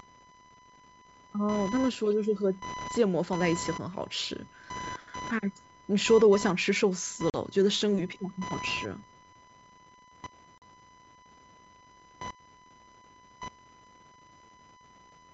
哦，他们说就是和芥末放在一起很好吃。哎，你说的我想吃寿司了，我觉得生鱼片很好吃，